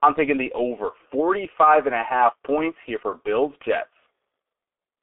I'm taking the over 45 and a half points here for Bills Jets.